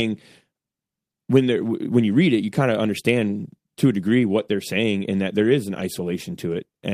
when there when you read it, you kind of understand to a degree what they're saying and that there is an isolation to it